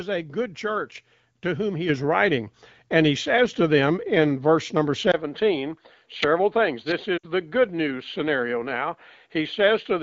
a good church to whom he is writing. And he says to them in verse number 17 several things. This is the good news scenario now. He says to